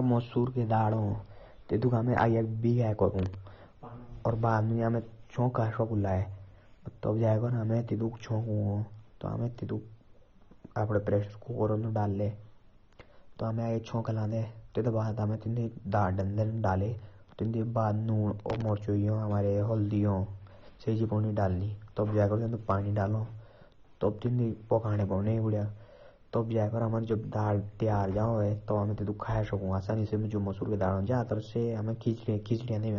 मसूर के दाल हा तेतुक अमें अघ्याग भीग्ये करु । तब अमें छनका लांदे तब अमें तेतुक छनक साकु । अपदे प्रेसर कुकरन्द डालदे । ताई पाकना देंदे।